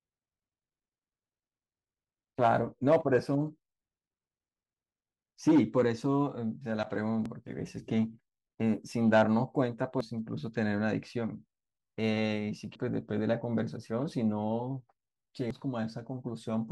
Claro. No, por eso... Sí, por eso eh, se la pregunta, Porque a veces que eh, sin darnos cuenta podemos incluso tener una adicción. Eh, y si pues después de la conversación, si no llegamos como a esa conclusión,